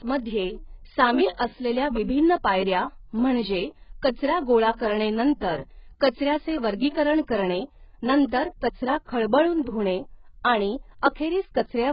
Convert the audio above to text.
मध्ये सामिल असलेल्या विभिन्न पायऱ्या म्हणजे कचरा गोळा करणे नंतर कचऱ्याचे वर्गीकरण करणे नंतर कचरा खळबळून धुणे आणि अखेरीस कचऱ्यावरील